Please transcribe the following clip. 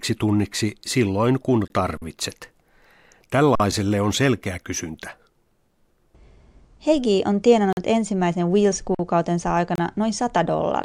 tunniksi silloin, kun tarvitset. Tällaiselle on selkeä kysyntä. Hegi on tienannut ensimmäisen Wheels-kuukautensa aikana noin 100 dollaria.